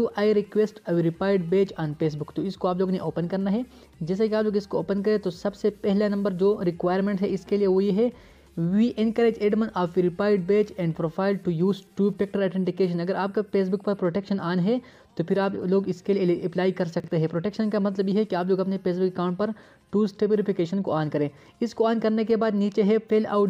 do I request a verified badge on Facebook तो इसको आप लोग ने ओपन करना है जैसे कि आप लोग इसको ओपन करें तो सबसे पहला नंबर जो रिक्वायरमेंट है इसके लिए वो ये है we encourage admin of verified badge and profile to use two factor identification अगर आपका फेसबुक पर प्रोटेक्शन ऑन है तो फिर आप लोग इसके लिए अप्लाई कर सकते हैं प्रोटेक्शन का मतलब ये है कि आप लोग अपने फेसबुक अकाउंट पर टू स्टेप वेरीफिकेशन को ऑन करें इसको ऑन करने के बाद नीचे है फिल आउट